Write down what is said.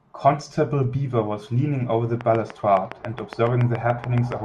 Constable Beaver was leaning over the balustrade and observing the happenings